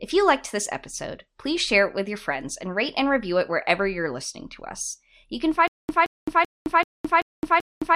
If you liked this episode, please share it with your friends and rate and review it wherever you're listening to us. You can find